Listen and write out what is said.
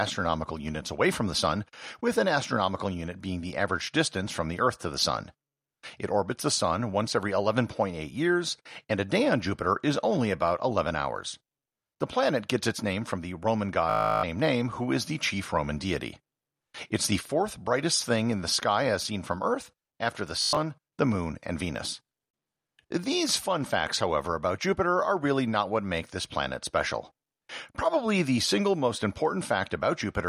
astronomical units away from the Sun, with an astronomical unit being the average distance from the Earth to the Sun. It orbits the Sun once every 11.8 years, and a day on Jupiter is only about 11 hours. The planet gets its name from the Roman god same name, who is the chief Roman deity. It's the fourth brightest thing in the sky as seen from Earth, after the Sun, the Moon, and Venus. These fun facts, however, about Jupiter are really not what make this planet special. Probably the single most important fact about Jupiter